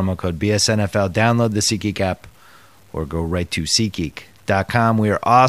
code BSNFL. Download the SeatGeek app or go right to SeatGeek.com. We are also